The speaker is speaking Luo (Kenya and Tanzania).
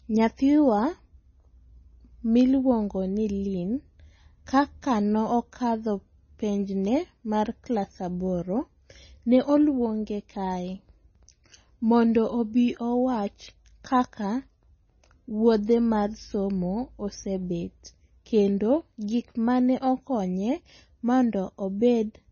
Nyathiwa mi iluongo ni Lynn, kaka ne okadho penj ne mar klas aboro ne oluonge kae mondo obi owach kaka wuodhe mar somo osebet. Kendo gik mane okonye mondo obed